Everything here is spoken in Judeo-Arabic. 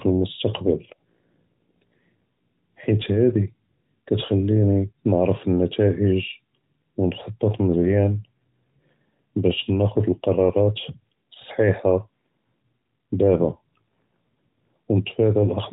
פִּאלְמֻסְתَقְבַל, חֵית הָאדִי כַּתְחַלְּינִי נְעַרֵף אֶלְנְּתַائִיג וְנְחַטֶּט מְזְיַאן, בַּאש נְחַד אֶלְקַרְרַאת אֶלְסְּחִיחַה דַּאבָּא, וְנִתְפַּדֵּא אֶלְאַחְטָאא